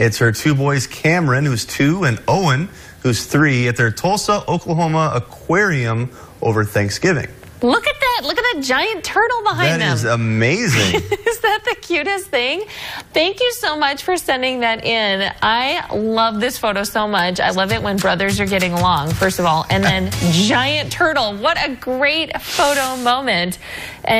It's her two boys, Cameron, who's two, and Owen, who's three, at their Tulsa, Oklahoma aquarium over Thanksgiving. Look at that. Look at that giant turtle behind that them. That is amazing. is that the cutest thing? Thank you so much for sending that in. I love this photo so much. I love it when brothers are getting along, first of all. And then giant turtle. What a great photo moment.